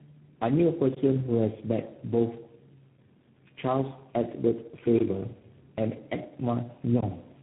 I knew a person who has met both Charles Edward Faber and Emma Yong